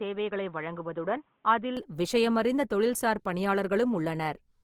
சேவைகளை வழங்குவதுடன் அதில் விஷயமறிந்த தொழில்சார் பணியாளர்களும் உள்ளனர்.